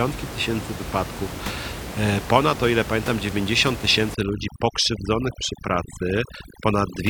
Dziesiątki tysięcy wypadków. E, ponad, o ile pamiętam, 90 tysięcy ludzi pokrzywdzonych przy pracy, ponad